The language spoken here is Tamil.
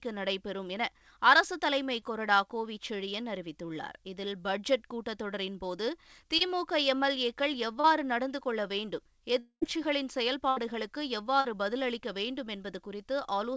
நடைபெறும் என அரசு தலைமை கொறடா கோவிச்செழியன் அறிவித்துள்ளார் இதில் பட்ஜெட் கூட்டத்தொடரின் போது திமுக எம்எல்ஏக்கள் எவ்வாறு நடந்து கொள்ள வேண்டும் எதிர்க்கட்சிகளின் செயல்பாடுகளுக்கு எவ்வாறு பதிலளிக்க வேண்டும் என்பது குறித்து